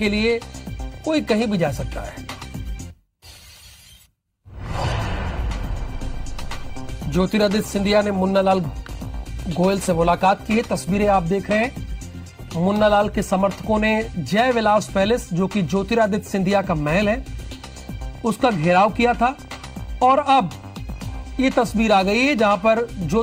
के लिए कोई कहीं भी जा सकता है ज्योतिरादित्य सिंधिया ने मुन्नालाल गोयल से मुलाकात की है तस्वीरें आप देख रहे हैं मुन्नालाल के समर्थकों ने जय विलास पैलेस जो कि ज्योतिरादित्य सिंधिया का महल है उसका घेराव किया था और अब ये तस्वीर आ गई है जहां पर